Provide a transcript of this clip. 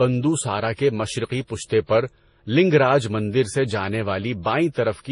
بندوسارا کے مشرقی پشتے پر، لنگ راج مندر سے جانے والی بائیں طرف کی